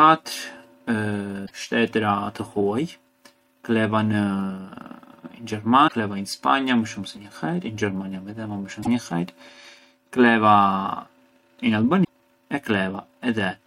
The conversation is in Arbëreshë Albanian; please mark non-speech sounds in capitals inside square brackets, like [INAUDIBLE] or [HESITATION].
katër Shtetëra të huaj, kleva në [HESITATION] in Germania, kleva in Spagna më shumë se një herë, in Germania midhema më shumë një herë, kleva in Albania e kleva edhe